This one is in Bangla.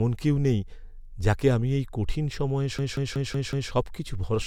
এমন কেউ নেই যাকে আমি এই কঠিন সময়ে সব কিছু ভরসা